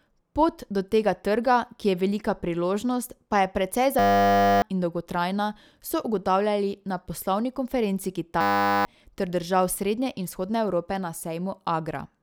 Pot do tega trga, ki je velika priložnost, pa je precej in dolgotrajna, so ugotavljali na poslovni konferenci Kitajske ter držav srednje in vzhodne Evrope na sejmu Agra.